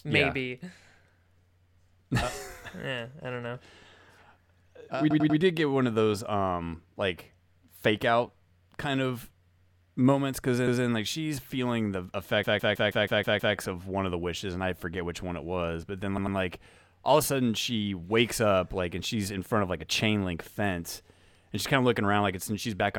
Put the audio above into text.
maybe. Yeah. Uh, yeah, I don't know. Uh, we did get one of those um like fake out kind of moments because then like she's feeling the effects of one of the wishes and I forget which one it was, but then like all of a sudden she wakes up like and she's in front of like a chain link fence and she's kind of looking around like it's and she's back on